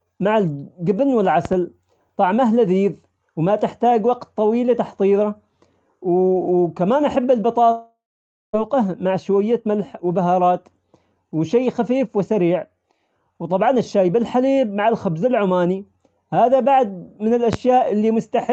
مع الجبن والعسل طعمه لذيذ وما تحتاج وقت طويل لتحضيره وكمان أحب البطاطس المسلوقة مع شوية ملح وبهارات وشي خفيف وسريع وطبعا الشاي بحليب مع الخبز العماني، هذا بعد من الأشياء اللي مستحيل